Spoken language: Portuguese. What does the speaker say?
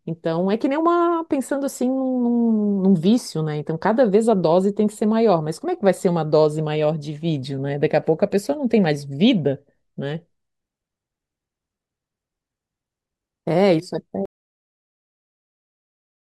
Então, é que nem uma, pensando assim, num, num- num vício, né? Então, cada vez a dose tem que ser maior. Mas como é que vai ser uma dose maior de vídeo, né? Daqui a pouco a pessoa não tem mais vida, né? É, isso é péssimo.